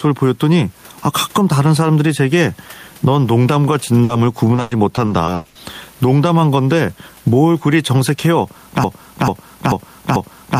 보였더니 아, 가끔 다른 사람들이 제게 넌 농담과 진담을 구분하지 못한다. 농담한 건데 뭘 그리 정색해요? 라는